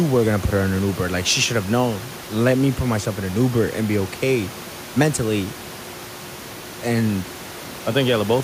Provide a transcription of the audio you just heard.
were gonna put her in an Uber. Like she should have known, let me put myself in an Uber and be okay mentally and I think y'all are both